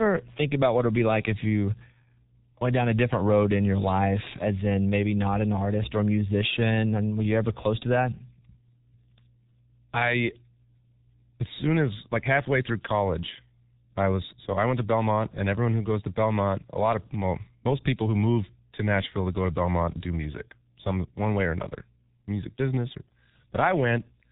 ever think about what it would be like if you went down a different road in your life, as in maybe not an artist or a musician? And were you ever close to that? I, as soon as like halfway through college, I was so I went to Belmont, and everyone who goes to Belmont, a lot of well, most people who move to Nashville to go to Belmont do music, some one way or another, music business or but I went